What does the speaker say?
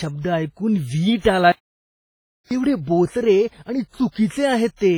शब्द ऐकून वीट आलाय केवढे बोचरे आणि चुकीचे आहेत